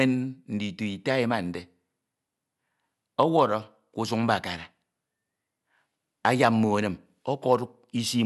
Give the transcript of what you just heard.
ndito it emande ọwọro̱ kishñ mbakara ayene mme owu uwem